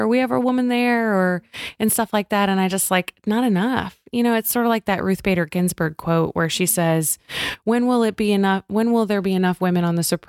or we have a woman there, or and stuff like that. And I just like, not enough. You know, it's sort of like that Ruth Bader Ginsburg quote where she says, When will it be enough? When will there be enough women on the Supreme